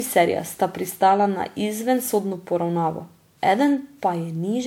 serviserja sta pristala na izvensodno poravnavo, eden pa je ni